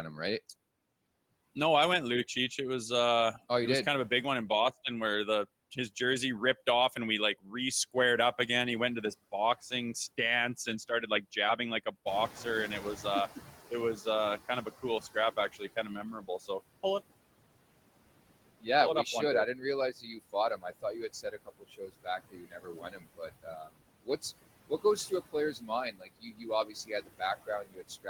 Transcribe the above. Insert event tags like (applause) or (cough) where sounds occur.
him, right? No, I went Lucic. It was uh oh, you it did. was kind of a big one in Boston where the his jersey ripped off and we like re-squared up again. He went to this boxing stance and started like jabbing like a boxer and it was uh (laughs) it was uh kind of a cool scrap actually, kind of memorable. So pull it yeah, we should. I didn't realize that you fought him. I thought you had said a couple shows back that you never won him. But um, what's what goes through a player's mind? Like you, you obviously had the background. You had scrapped